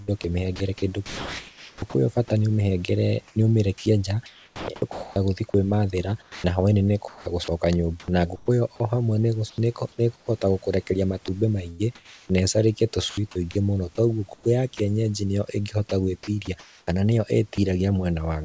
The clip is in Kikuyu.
ūkīmehegere kīndū kīngī ngūkū īyo bata nī ūmīhegere, ūmīrekīe njaa na nīkūhota gūthīe kūīmathīra na hūwaīnī nī kūhota ngūcoka nyūmba. Na ngūkū īyo ohamwe nī kūhota ngūkūrekīa matūbī maīngī na īcarekeī tucuī tuīngīe mūno kūogwo ngūkū ya kienyejī nī īyo īgīhota gwītīrīa kana nī īyo ītīragīa mwena wa